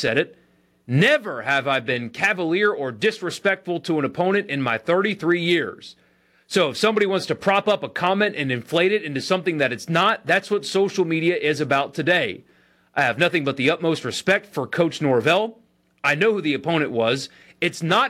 said it. Never have I been cavalier or disrespectful to an opponent in my 33 years. So if somebody wants to prop up a comment and inflate it into something that it's not, that's what social media is about today. I have nothing but the utmost respect for Coach Norvell. I know who the opponent was. It's not